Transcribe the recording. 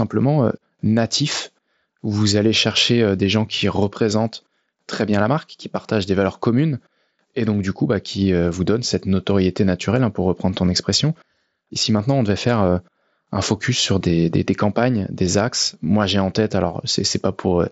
simplement, natif vous allez chercher euh, des gens qui représentent très bien la marque, qui partagent des valeurs communes, et donc du coup bah, qui euh, vous donnent cette notoriété naturelle, hein, pour reprendre ton expression. Et si maintenant on devait faire euh, un focus sur des, campagnes, des axes, moi j'ai en tête, alors c'est pas pour